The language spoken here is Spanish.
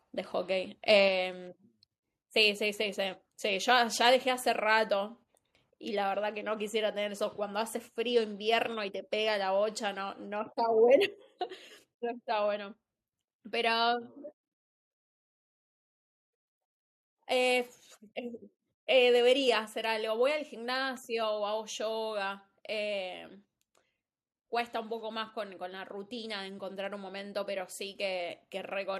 de hockey. Eh, sí, sí, sí, sí, sí, yo ya dejé hace rato. Y la verdad que no quisiera tener eso. Cuando hace frío invierno y te pega la bocha, no, no está bueno. No está bueno. Pero eh, eh, eh, debería hacer algo. Voy al gimnasio o hago yoga. eh, cuesta un poco más con, con la rutina de encontrar un momento, pero sí que, que reconozco